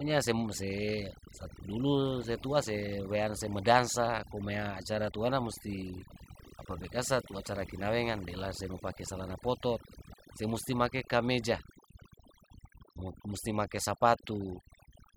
Pokonya se sat dulu sat setua se wearse medansa kumea acara tuana musti apape kasa acara tuane musti apape kasa tuacara kinawengan dila se mopake salana poto' se musti make kameja, musti make sapatu